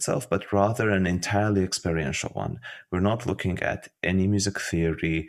itself, but rather an entirely experiential one. We're not looking at any music theory